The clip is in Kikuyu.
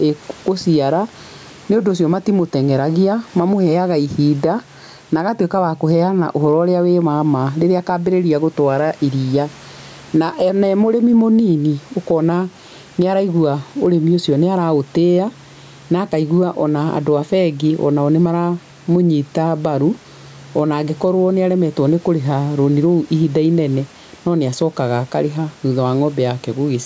ĩgũcara nĩ ũndũ ũcio matimũteng'eragia, mamũheaga ihinda, na agatuĩka wa kũheana ũhoro ũrĩa wĩ wa ma, rĩrĩa akambĩrĩria gũtwara iria, na ona e mũrĩmi mũnini ũkona nĩ araigua ũrĩmi ũcio nĩaraũtĩĩa, na akaigua atĩ andũ abengi onao nĩmaramũnyita mbaru ona angĩkorũo nĩ aremetwo nĩ kũrĩha rũni rũu ihinda inene, no nĩ acokaga akarĩha thutha wa ng'ombe yake